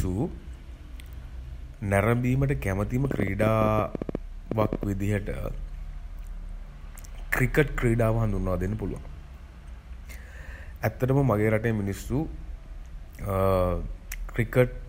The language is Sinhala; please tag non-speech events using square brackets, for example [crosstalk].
[hesitation] නැරැඹීමට කැමතිම ක්‍රීඩාවක් විදිහට [hesitation] ක්‍රිකට් ක්‍රීඩාව හඳුන්වා දෙන්න පුළුවන්. ඇත්තටම මගේ රටේ මිනිස්සු [hesitation] ක්‍රිකට්